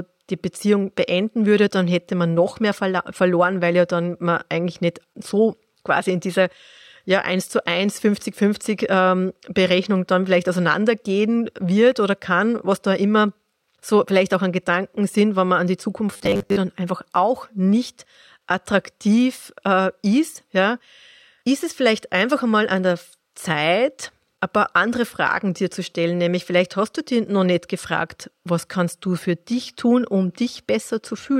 die Beziehung beenden würde, dann hätte man noch mehr verloren, weil ja dann man eigentlich nicht so quasi in dieser ja, 1 zu 1, 50-50 ähm, Berechnung dann vielleicht auseinandergehen wird oder kann, was da immer so vielleicht auch an Gedanken sind, wenn man an die Zukunft denkt, die dann einfach auch nicht attraktiv äh, ist. Ja. Ist es vielleicht einfach einmal an der Zeit, ein paar andere Fragen dir zu stellen, nämlich vielleicht hast du dir noch nicht gefragt, was kannst du für dich tun, um dich besser zu